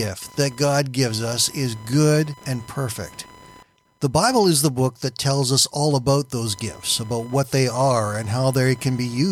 gift that God gives us is good and perfect. The Bible is the book that tells us all about those gifts, about what they are and how they can be used